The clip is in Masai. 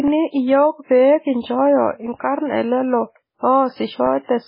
iyiok pee kinchooyo inkarrn elelo oosisho te